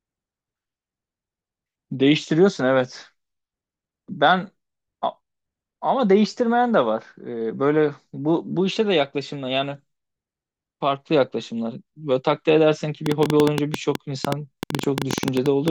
değiştiriyorsun evet. Ben Ama değiştirmeyen de var. Ee, böyle bu bu işe de yaklaşımlar yani farklı yaklaşımlar. Böyle takdir edersen ki bir hobi olunca birçok insan birçok düşüncede